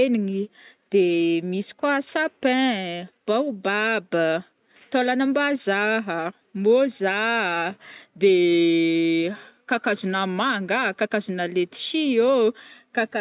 de misy koà sapin, baobab, taolagna am-bazaha, môza a, de kakazonah manga a? kakazonah ledtsy ô,